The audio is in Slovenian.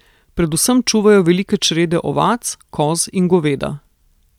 Predvsem čuvajo velike črede ovac, koz in goveda.